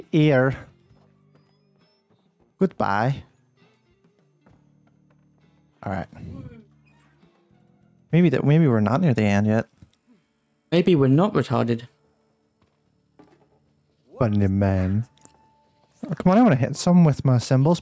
here. Goodbye. Alright. Maybe that maybe we're not near the end yet. Maybe we're not retarded. Bunny man. come on, I want to hit some with my cymbal